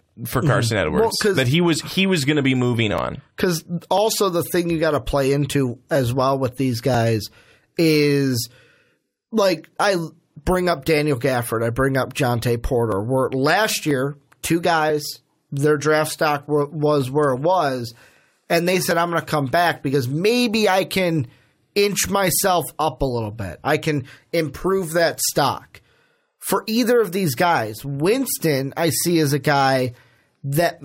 for mm-hmm. Carsen Edwards well, that he was he was going to be moving on. Because also the thing you got to play into as well with these guys is like I bring up Daniel Gafford, I bring up Jontay Porter. Where last year two guys their draft stock were, was where it was, and they said I'm going to come back because maybe I can inch myself up a little bit. I can improve that stock for either of these guys. Winston, I see as a guy that